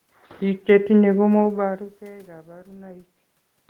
Biik chetinye komoboru kee kabarunaik